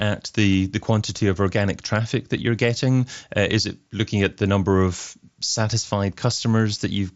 at the, the quantity of organic traffic that you're getting? Uh, is it looking at the number of satisfied customers that you've